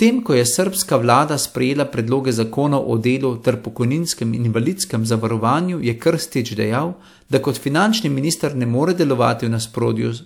Potem ko je srbska vlada sprejela predloge zakonov o delu ter pokojninskem in invalidskem zavarovanju, je Krstić dejal, da kot finančni minister ne more delovati v nasprotju